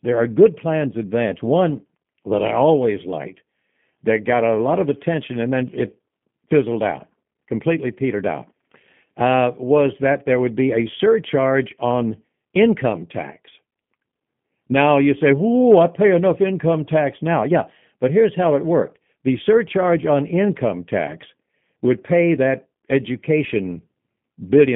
There are good plans advanced. One that I always liked that got a lot of attention and then it fizzled out, completely petered out, uh, was that there would be a surcharge on income tax. Now you say, "Whoa, I pay enough income tax now." Yeah, but here's how it worked: the surcharge on income tax would pay that education billions